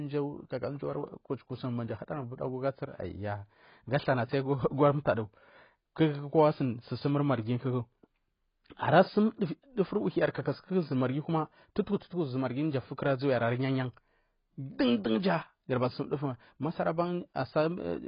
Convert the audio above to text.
kaka manji ahadaran aga snjagu maja hadargu budagu aga tsur aya gathana tsigu ivuri mtadu kuku kowa asuni aburi sur sumun marghi ara sumdufuri uhuwi kuku tutuku zur marghi du mdu afiya kurari azuwi ara yan yan dun dunja aragadubari dufu masar aban asa